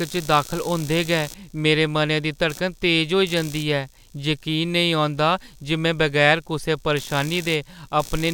च दाखल होंदे गै मेरे मनै दी धड़कन तेज होई जंदी ऐ, जकीन नेईं होंदा जे में बगैर कुसै परेशानी दे अपने